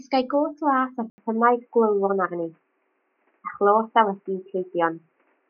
Gwisgai got las a botymau gloywon arni, a chlos a legins llwydion.